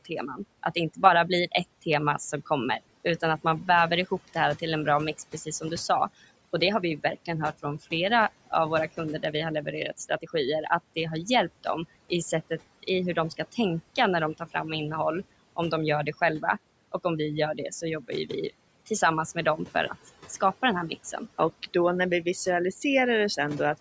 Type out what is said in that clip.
teman. Att det inte bara blir ett tema som kommer, utan att man väver ihop det här till en bra mix, precis som du sa. Och det har vi ju verkligen hört från flera av våra kunder där vi har levererat strategier, att det har hjälpt dem i sättet i hur de ska tänka när de tar fram innehåll, om de gör det själva. Och om vi gör det så jobbar ju vi tillsammans med dem för att skapa den här mixen. Och då när vi visualiserar det sen då, att